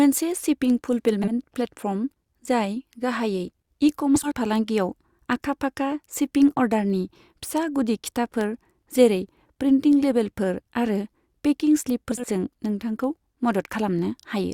मोनसे shipping fulfilment platform, जाय गाहायै इ कमार्स फालांगियाव आखा फाखा, शिपिं अर्डारनि फिसा गुदि खिथाफोर जेरै प्रिन्टिं लेबेलफोर आरो पेकिं स्लिपफोरजों नोंथांखौ मदद खालामनो हायो।